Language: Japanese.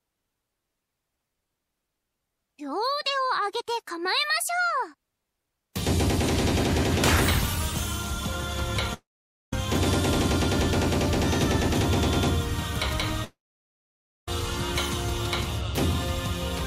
両腕を上げて構えましょう